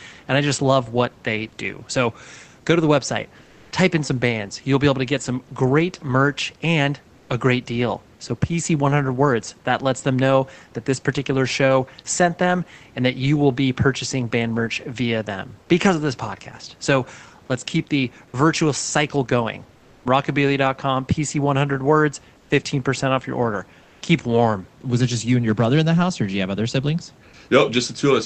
and I just love what they do. So go to the website, type in some bands. You'll be able to get some great merch and a great deal. So PC 100 words, that lets them know that this particular show sent them and that you will be purchasing band merch via them because of this podcast. So let's keep the virtuous cycle going. Rockabilia.com, PC 100 words, 15% off your order keep warm. Was it just you and your brother in the house, or do you have other siblings? Nope, just the two of us.